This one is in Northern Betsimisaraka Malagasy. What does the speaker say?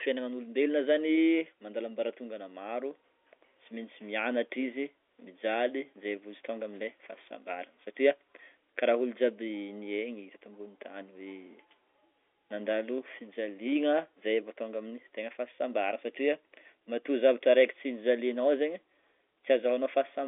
fiaignana olombelona zany mandalo ambaratongana maro. Tsy maintsy mianatra izy, mijaly, zay vao izy tonga amin'le fahasambarana satria karaha ôlo jiaby niaigny teto ambony tany hoe nandalo fijaliagna zay vô tonga amin'ny tegna fahasambara satria matoa zavatra araiky tsy nijalianao zegny tsy azahoanao